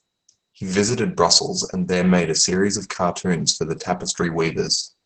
He visited Brussels, and there made a series of cartoons for the tapestry-weavers.